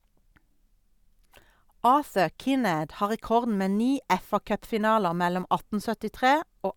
Arthur Kinnaird har rekorden med ni FA-cupfinaler mellom 1873 og